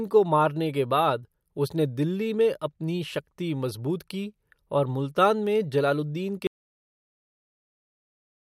को मारने के बाद, उसने दिल्ली में अपनी शक्ति मजबूत की, और मुल्तान में जलालुद्दीन के लिया।